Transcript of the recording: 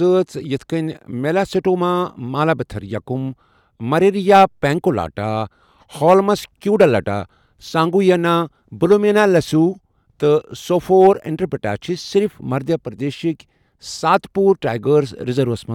زوزٲژ یِتھ کٔنۍ میلاسٹوما مالابتھریکم، مرریا پینکولاٹا، ہولمسکیولڈیا سانگوئینا، بلومیا لینسیولریا، تہٕ سوفورا انٹرپٹا چھِ صرف مدھیہ پردیشٕکۍ سات پوٗر ٹائیگر ریزرورَس